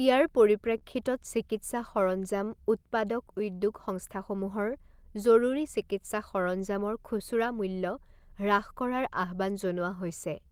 ইয়াৰ পৰিপ্ৰেক্ষিতত চিকিৎসা সৰঞ্জাম উৎপাদক উদ্যোগ স্ংস্থাসমূহৰ জৰুৰী চিকিৎসা সৰঞ্জামৰ খুচুৰা মূল্য হ্ৰাস কৰাৰ আহ্বান জনোৱা হৈছে।